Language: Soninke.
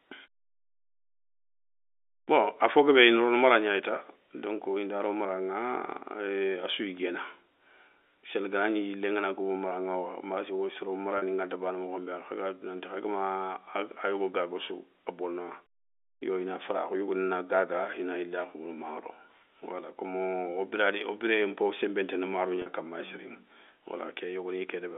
Bon a fo guébé ina rono mara gnayi ta donk indaro maraŋa assou yiguéna, séli ganagni yilé ngana gobo mara ŋa mazéose soro marani nganta bana mokho nbé, khaga tou nanti khagama a yogo gaaga sou a bona. Yo ina farakhou yogonina gaaga ina yila khobono maro wala komo wo biradi wo biréyé npo senbentena maro gna kama siriŋa wala ké yogoniya ké